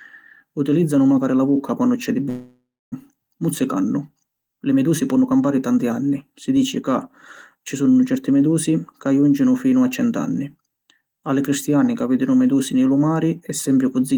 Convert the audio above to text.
Utilìzzanu macari la vucca quannu c’è di muzzicannu. Li medusi ponnu campari tanti anni, si dici ca ci sunnu certi medusi ca jùncinu finu a cent’anni. A li cristiani ca vìdinu medusi nni lu mari è sempri